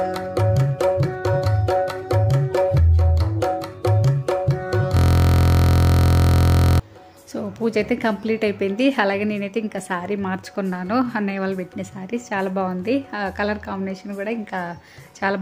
పూజ అయితే కంప్లీట్ అయిపోయింది అలాగే నేనైతే ఇంకా శారీ మార్చుకున్నాను అన్నయ్య వాళ్ళు పెట్టిన శారీ చాలా బాగుంది కలర్ కాంబినేషన్ కూడా ఇంకా చాలా